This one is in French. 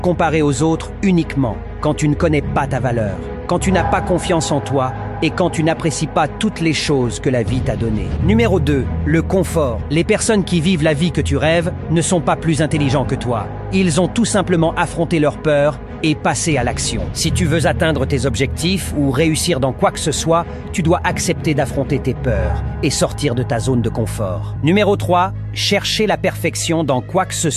comparer aux autres uniquement quand tu ne connais pas ta valeur, quand tu n'as pas confiance en toi et quand tu n'apprécies pas toutes les choses que la vie t'a données. Numéro 2, le confort. Les personnes qui vivent la vie que tu rêves ne sont pas plus intelligents que toi. Ils ont tout simplement affronté leurs peurs et passer à l'action. Si tu veux atteindre tes objectifs ou réussir dans quoi que ce soit, tu dois accepter d'affronter tes peurs et sortir de ta zone de confort. Numéro 3, chercher la perfection dans quoi que ce